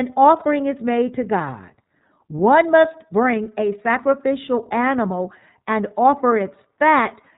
an offering is made to God, one must bring a sacrificial animal and offer its fat